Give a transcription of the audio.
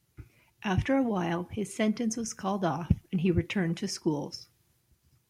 After a while his sentence was called off and he returned to schools.